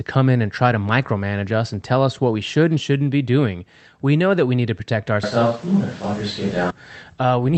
come in and try to micromanage us and tell us what we should and shouldn't be doing. We know that we need to protect ourselves. Motherfucker, skip down. Uh, we need